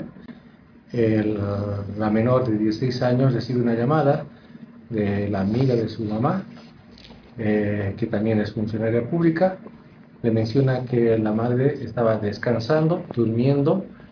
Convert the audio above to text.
la menor de 16 años recibe una llamada de la amiga de su mamá, eh, que también es funcionaria pública, le menciona que la madre estaba descansando, durmiendo